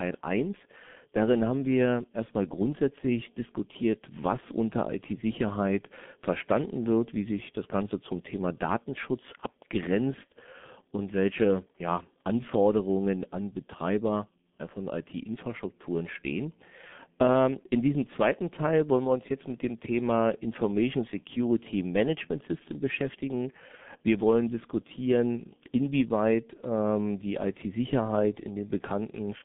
Teil 1. Darin haben wir erstmal grundsätzlich diskutiert, was unter IT-Sicherheit verstanden wird, wie sich das Ganze zum Thema Datenschutz abgrenzt und welche ja, Anforderungen an Betreiber äh, von IT-Infrastrukturen stehen. Ähm, in diesem zweiten Teil wollen wir uns jetzt mit dem Thema Information Security Management System beschäftigen. Wir wollen diskutieren, inwieweit ähm, die IT-Sicherheit in den bekannten